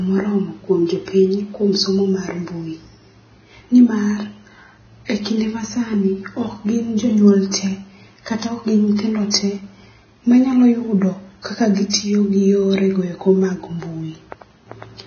moromo kuom jopiny kuom somo mar mbui, nimar e kinde masani ok gin jonyuol te kata ok gin nyithindo te manyalo yudo kaka gitiyo gi yore go eko mag mbui.